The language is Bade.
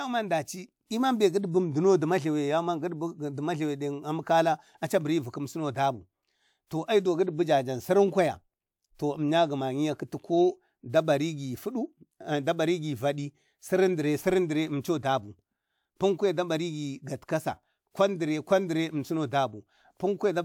yauman dachi, emambe, gaɗbu da majlawe to umyanmami yauman dachi ɗe əməkala acha gədbimarakwan vəkən agi duwo gaɗbu jajan sərəna atabərigi vakən vədi, sarən dəre əmcho a dabu pən kwaya dabarigi gatkasa, kwan dare kwan dəre əmchun adabu. Pəm kwaya dabarigi gatkasa, kwan dəre kwan dəre əmchuno adabu. Pəm kwaya